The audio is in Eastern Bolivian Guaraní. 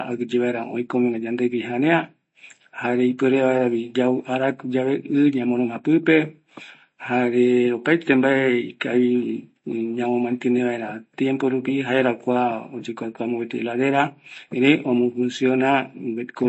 aguiye vaera oikomegua yandegui jarea ipuerevaera araku yave ɨ ñamoroija pɨpe, jare ikavi mbae ñamomantiene vaera ikavirupi, jaera oyekua kua heladera, jaere oparavɨkɨ